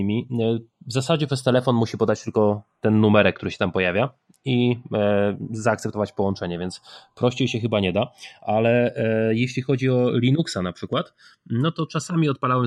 nimi, w zasadzie przez telefon musi podać tylko ten numerek, który się tam pojawia i e, zaakceptować połączenie, więc prościej się chyba nie da, ale e, jeśli chodzi o Linuxa na przykład, no to czasami odpalałem